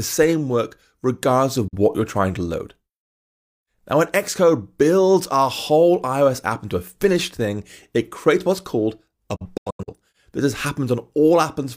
same work regardless of what you're trying to load. Now, when Xcode builds our whole iOS app into a finished thing, it creates what's called a bundle. This has happened on all Apple's